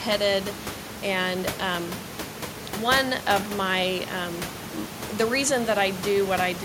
headed and um, one of my um, the reason that I do what I